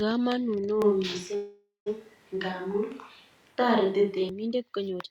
komonut neoo miising' ngaamun toreti temindet